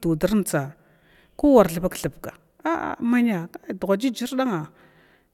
dʒagndudrn tsa kowar thubak thubga a a mana dugha jir jir danna